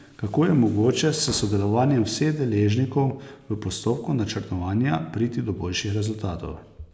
kako je mogoče s sodelovanjem vseh deležnikov v postopku načrtovanja priti do boljših rezultatov.